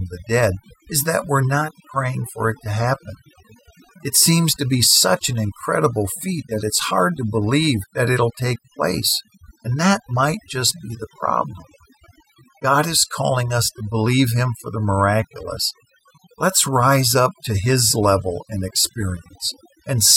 the dead is that we're not praying for it to happen. It seems to be such an incredible feat that it's hard to believe that it'll take place, and that might just be the problem. God is calling us to believe Him for the miraculous. Let's rise up to His level and experience and